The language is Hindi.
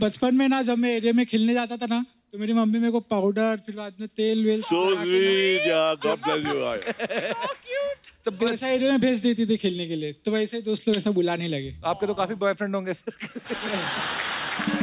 बचपन में ना जब मैं एरिया में खेलने जाता था ना तो मेरी मम्मी मेरे को पाउडर फिर बाद में तेल वेल सो स्वीट या गॉड ब्लेस यू आई सो क्यूट तो वैसा एरिया में भेज देती थी खेलने के लिए तो वैसे ही दोस्त लोग ऐसा बुलाने लगे आपके तो काफी बॉयफ्रेंड होंगे